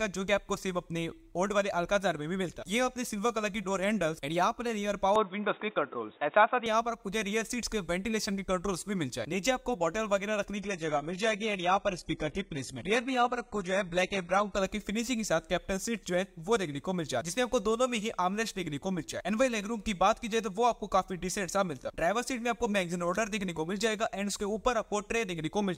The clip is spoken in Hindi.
जो की आपको सिर्फ अपने ओल्ड वाले अलकाजार में भी मिलता है ये अपने सिल्वर कलर की डोर हैंडल एंड यहाँ पर रियर पावर विंडोज के कंट्रोल्स साथ साथ यहाँ पर मुझे रियर सीट के वेंटिलेशन के कंट्रोल्स भी मिल जाए नीचे आपको बॉटल वगैरह रखने के लिए जगह मिल जाएगी एंड यहाँ पर स्पीकर की प्लेसमेंट रियर भी यहाँ पर आपको जो है ब्लैक एंड ब्राउन कलर की फिनिशिंग के साथ कैप्टन सीट जो है वो देखने को मिल जाए जिसमें आपको दोनों में ही आमलेस देखने को मिल जाए एंड वही लेगरूम की बात की जाए तो वो आपको काफी डिसेंट सा मिलता है ड्राइवर सीट में आपको मैगजीन ऑर्डर देखने को मिल जाएगा एंड उसके ऊपर आपको ट्रे देखने को मिल